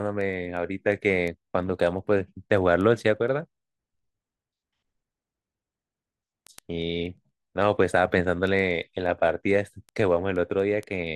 acordándome ahorita que cuando quedamos pues de jugarlo, ¿sí acuerda? Y no, pues estaba pensándole en la partida esta que jugamos el otro día que,